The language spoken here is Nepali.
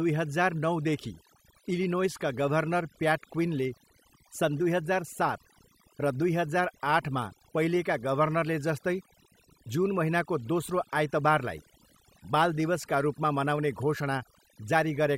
दुई हजार नौदेखि, इलिनोइसका गभर्नर प्याट क्विनले सन् दुई हजार सात र दुई हजार आठमा पहिलेका गभर्नरले जस्तै जुन महिनाको दोस्रो आइतबारलाई बाल दिवसका रूपमा मनाउने घोषणा जारी गरेका